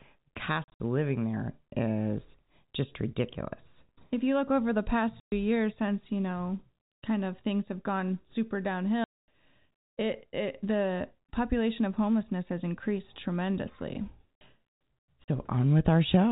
the cost of living there is just ridiculous. If you look over the past years since, you know, kind of things have gone super downhill, it, it the population of homelessness has increased tremendously. So on with our show.